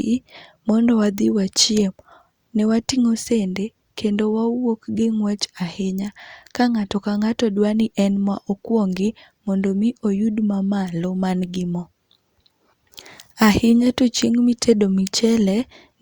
mondo wadhi wachiem. Ne wating'o sende kendo wawuok gi ng'wech ahinya. Ka ng'ato ka ng'ato dwa ni en ma okwongi mondo omi oyud mamalo mangi mo. Ahinya to chieng' mitedo michele